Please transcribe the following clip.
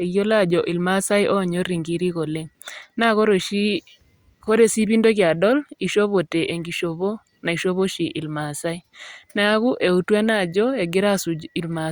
eyiolo ajo ilmaasae onyorr inkirik oleng naa kore sii pintoki adol ishopote enkishopo naishopo oshi ilmaasae naku eutu ena ajo egira asuj irmaasae